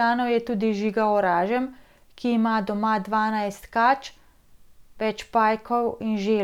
članov je tudi Žiga Oražem, ki ima doma dvanajst kač, več pajkov in želv.